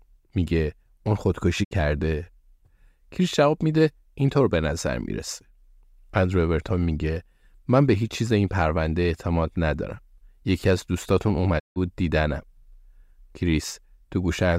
میگه اون خودکشی کرده کریس جواب میده اینطور به نظر میرسه اندرو ورتون میگه من به هیچ چیز این پرونده اعتماد ندارم یکی از دوستاتون اومده بود دیدنم کریس تو گوش اندرو